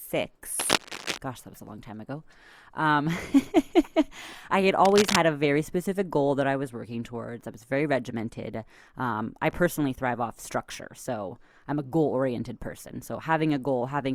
Gosh, that was a long time ago. Um, I had always had a very specific goal that I was working towards. I was very regimented. Um, I personally thrive off structure, so I'm a goal oriented person. So having a goal, having